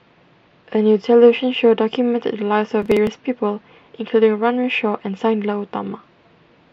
a new television show documented the lives of various people including Runme Shaw and Sang glow Utama